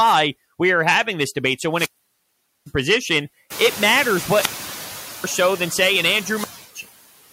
why we are having this debate. So position, it matters so than say an Andrew